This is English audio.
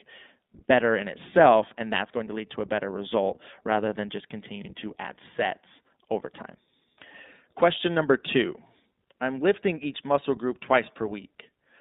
better in itself, and that's going to lead to a better result rather than just continuing to add sets over time. Question number two I'm lifting each muscle group twice per week.